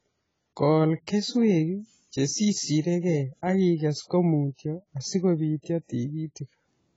kol keswek che sirsirikei ak ikes komutyo asikobityo tikitik komye